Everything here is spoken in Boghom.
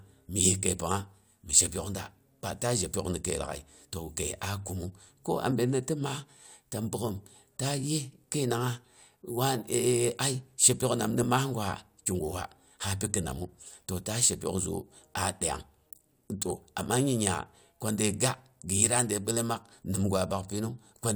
mi yis kəipangnga mi pyok'a da, ba ta zhe pyok mi kəi lag'ai. To kəi a kumung ko abin ni ti abin de ti maas, ta bogghom ta yis kəinangngas ga ai shepuokna ni maas gwa kiguwa ha pikɨnamu. Ya ta zhepyok zuwu a dəiyong, amma nyingnya ko ndd ga gi yitra de bilomaak ningwa bak pinung ko